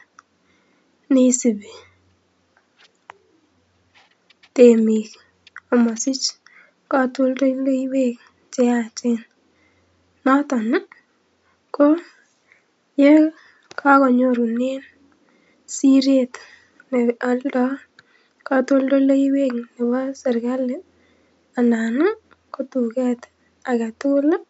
chenyoru temik. Amasich katoltolleywek cheyachen noton ih ye, kakonyorunen Siret nealda katoltolleywek chebo serkali anan ih tuget agetugul